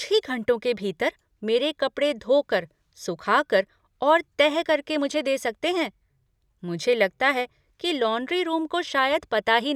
ही घंटों के भीतर मेरे कपड़े धो कर, सुखा कर और तह करके मुझे दे सकते हैं। मुझे लगता है कि लॉन्ड्री रूम को शायद पता ही